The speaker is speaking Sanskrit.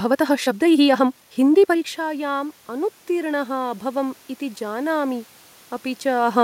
भवतः शब्दैः अहं हिन्दीपरीक्षायाम् अनुत्तीर्णः अभवम् इति जानामि अपि च अहम्